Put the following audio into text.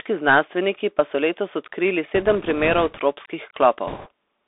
znanstveniki pa so letos odkrili sedem primerov tropskih klopov.